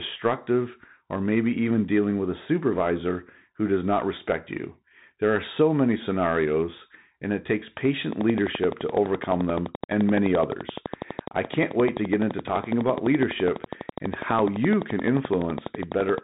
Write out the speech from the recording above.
destructive, or maybe even dealing with a supervisor who does not respect you. There are so many scenarios, and it takes patient leadership to overcome them and many others. I can't wait to get into talking about leadership and how you can influence a better